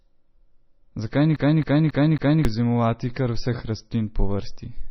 Zakaj ni prezimovati kar vseh rastlin po vrsti?